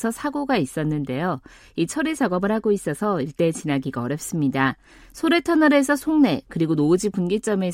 사고가 있었는데요. 이 처리 작업을 하고 있어서 일대 지나기가 어렵습니다. 소래터널에서 송내 그리고 노오지 분기점에서